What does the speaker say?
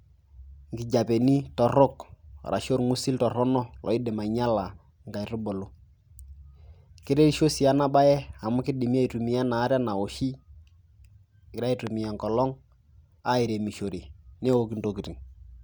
nkijapeni torok arashu orng'usil toron loidim ainyala nkatubulu. Keretisho sii ena baye amu kidimi aitumia ena are nawoshi egirai aitumia enkolong' airemishore, newok intokitin.